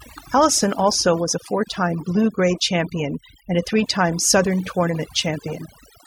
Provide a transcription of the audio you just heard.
Alison also was a four-time Blue Gray champion, and a three-time Southern tournament champion.